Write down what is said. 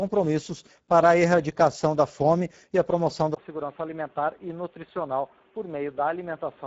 compromissos para a erradicação da fome e a promoção da segurança alimentar e nutricional por meio da alimentação